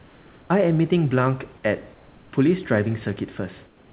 I am meeting at Police Driving Circuit first